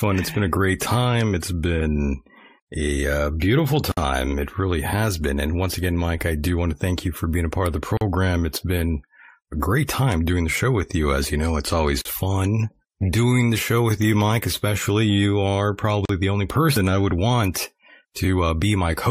fun. It's been a great time. It's been a uh, beautiful time. It really has been. And once again, Mike, I do want to thank you for being a part of the program. It's been a great time doing the show with you. As you know, it's always fun doing the show with you, Mike, especially you are probably the only person I would want to uh, be my